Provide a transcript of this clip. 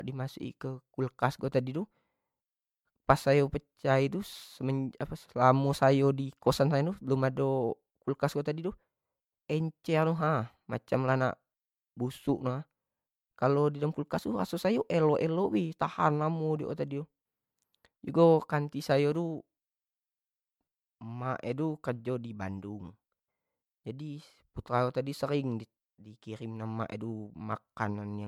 di masuk i ke kulkas go tadi tu pas sayo pecahi tu selamo sayo di kost an sayo ko belum ado kulkas tadi tu encer tu ha, macam lah nak busuk tu ha, kalo di kulkas raso sayo elok-elok be tahan lamo raso-raso sayo, jugo kanti sayo tu, emak nyo tu kerjo di bandung, jadi dio tu sering dikirim samo mak nyo tu makanan yang